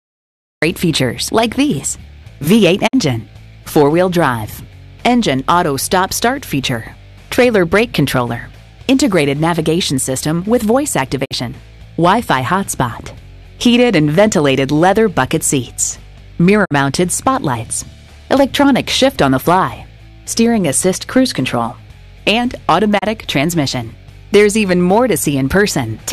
comprised great features like these. V8 engine, four-wheel drive, engine auto stop-start feature, trailer brake controller, integrated navigation system with voice activation, Wi-Fi hotspot, heated and ventilated leather bucket seats, mirror-mounted spotlights, electronic shift on the fly, steering assist cruise control, and automatic transmission. There's even more to see in person.